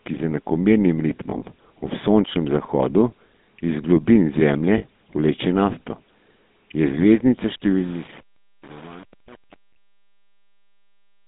ki z enakomernim ritmom ob sončnem zahodu iz globin Zemlje vleče nafto, je zvezdnica številnih romantičnih filmskih prizorov.